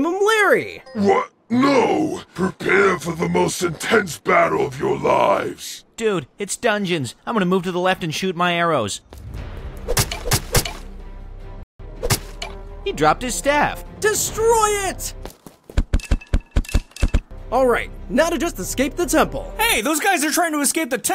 him Larry. What? No! Prepare for the most intense battle of your lives. Dude, it's dungeons. I'm gonna move to the left and shoot my arrows. He dropped his staff. Destroy it! All right, now to just escape the temple. Hey, those guys are trying to escape the